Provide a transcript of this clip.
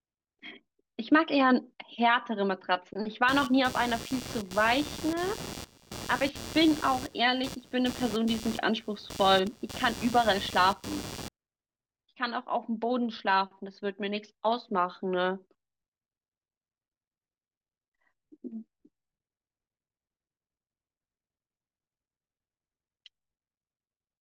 ich mag eher härtere Matratzen. Ich war noch nie auf einer viel zu weichen Aber ich bin auch ehrlich, ich bin eine Person, die ist nicht anspruchsvoll. Ich kann überall schlafen. Ich kann auch auf dem Boden schlafen. Das wird mir nichts ausmachen, ne?